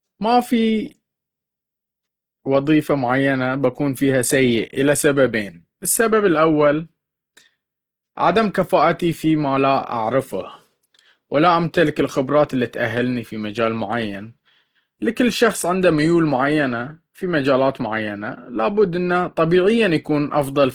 ما في وظيفة معينة بكون فيها سيء الى سببين السبب الأول: عدم كفائتي في ما أعرفه ولا أمتلك الخبرات الي تأهلني في مجال معين, لكل شخص عنده ميول معينة في مجالات معينة لا بد انه طبيعيا يكون أفضل